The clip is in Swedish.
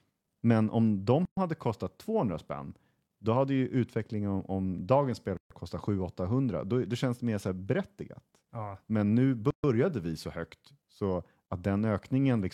men om de hade kostat 200 spänn, då hade ju utvecklingen om, om dagens spel kostat 700-800. Då, då känns det mer så här berättigat. Ja. Men nu började vi så högt, så att den ökningen,